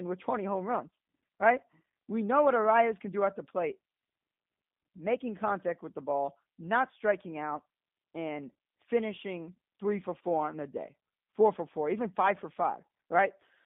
with 20 home runs, right? We know what Arraez can do at the plate, making contact with the ball, not striking out, and finishing three for four on the day, four for four, even five for five, right?